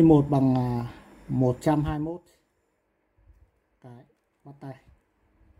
11 bằng 121 à, cái bắt tay.